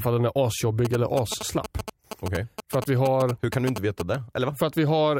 ifall den är asjobbig eller asslapp. Okay. För att vi har... Hur kan du inte veta det? Eller va? För att vi har